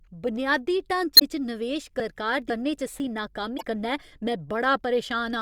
बुनियादी ढांचे च नवेश करने च सरकार दी नाकामी कन्नै में बड़ा परेशान